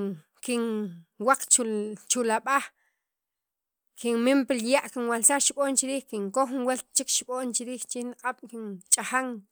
kin waq chu' chu' la b'aj kinmin pil ya' kinwalsaj xib'on chi riij kinkoj jun welt che chi riij niq'ab' kinch'ajan